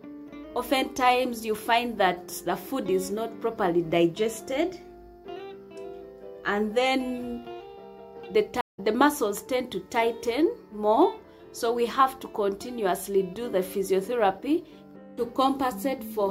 Oftentimes, you find that the food is not properly digested and then the, the muscles tend to tighten more. So we have to continuously do the physiotherapy to compensate for